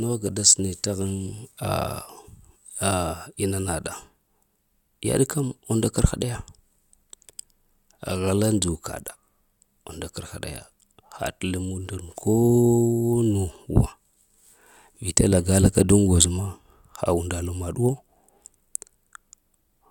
nuwe ga t səne t haŋa ah ah ina naɗa, yaɗ kam unda kərha ɗaya. Halla nju kaɗa unda kərha ɗa yaɗa, haɗu lem nd kooh nu wo. Vita lagala ka ndaŋ goz na, ha unda lema ɗuwo